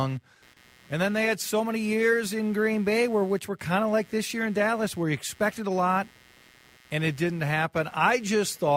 And then they had so many years in Green Bay where which were kind of like this year in Dallas where you expected a lot and it didn't happen. I just